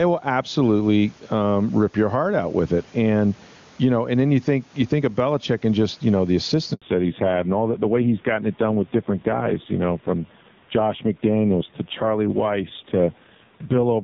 will absolutely um, rip your heart out with it. And, you know, and then you think you think of Belichick and just you know the assistance that he's had and all that the way he's gotten it done with different guys, you know, from Josh McDaniels to Charlie Weis to Bill